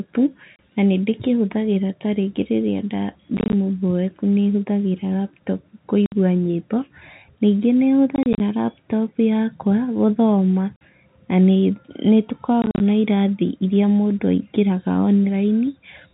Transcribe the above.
na nĩ ndĩkĩhũthagĩra ta rĩngĩ rĩrĩa ndĩ mũboeku nĩ hũthagĩra laptop kũigua nyĩmbo. Nyingĩ nihũthagĩra laptop yakwa guthoma na nĩ tũkoragũo na irathi iria mũndũ aingĩraga online